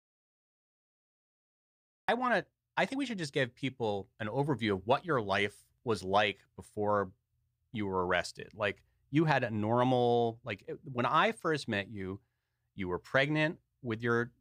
I want to. I think we should just give people an overview of what your life was like before you were arrested. Like, you had a normal like eh, when I first met you, you were pregnant with your